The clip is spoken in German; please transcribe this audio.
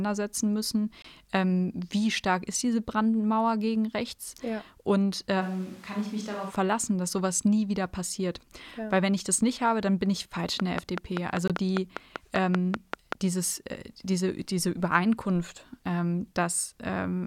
auseinandersetzen müssen, ähm, wie stark ist diese Brandenmauer gegen rechts ja. und ähm, kann ich mich darauf verlassen, dass sowas nie wieder passiert. Ja. Weil wenn ich das nicht habe, dann bin ich falsch in der FDP. Also die ähm, dieses, äh, diese, diese Übereinkunft, ähm, dass ähm,